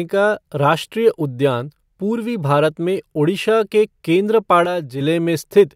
राष्ट्रीय उद्यान पूर्वी भारत में ओड़िशा के केंद्रपाड़ा ज़िले में स्थित